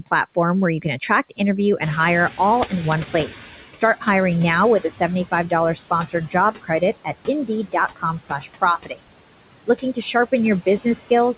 platform where you can attract, interview, and hire all in one place. Start hiring now with a $75 sponsored job credit at indeed.com slash profiting. Looking to sharpen your business skills with